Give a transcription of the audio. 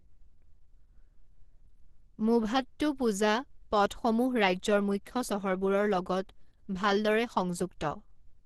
মুভাট্টুপুজা পথসমূহ ৰাজ্যৰ মুখ্য চহৰবোৰৰ লগত ভালদৰে সংযুক্ত।